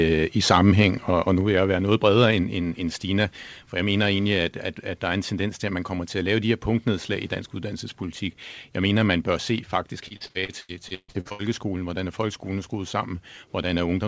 i sammenhæng, og, og nu vil jeg være noget bredere end, end, end Stina, for jeg mener egentlig, at, at, at der er en tendens til, at man kommer til at lave de her punktnedslag i dansk uddannelsespolitik. Jeg mener, at man bør se faktisk helt tilbage til, til, til folkeskolen, hvordan er folkeskolen skruet sammen, hvordan er